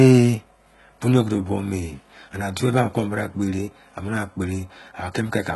e bunu yo ki duo buo me